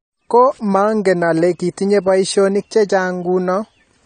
Ko mangen ale kitinye boishonik che chang nguno